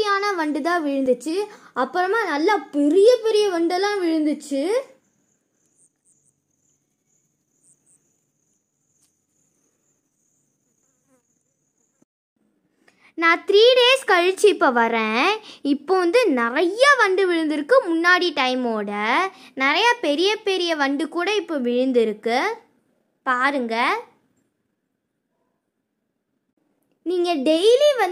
குட்டியான வண்டு தான் விழுந்துச்சு அப்புறமா நல்லா பெரிய பெரிய வண்டெல்லாம் விழுந்துச்சு நான் த்ரீ டேஸ் கழித்து இப்போ வரேன் இப்போ வந்து நிறைய வண்டு விழுந்திருக்கு முன்னாடி டைமோட நிறையா பெரிய பெரிய வண்டு கூட இப்போ விழுந்திருக்கு பாருங்கள் நீங்கள் டெய்லி வந்து